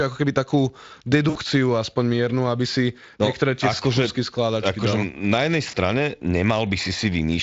ako keby takú dedukciu aspoň miernu, aby si no, niektoré tie akože, skúsky skladačky akože dal. Na jednej strane nemal by si si vymýšľať.